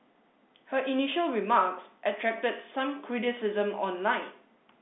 her initial remarks attracted some criticism online